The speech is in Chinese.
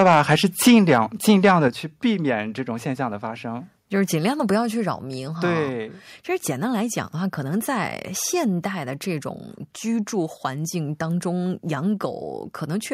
吧，还是尽量、尽量的去避免这种现象的发生，就是尽量的不要去扰民哈。对，其实简单来讲的话，可能在现代的这种居住环境当中，养狗可能确